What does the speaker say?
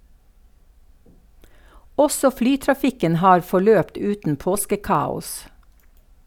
Også flytrafikken har forløpt uten påskekaos.